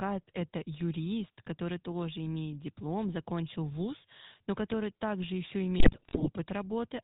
Адвокат — это юрист, который тоже имеет диплом, закончил вуз, но который также еще имеет опыт работы,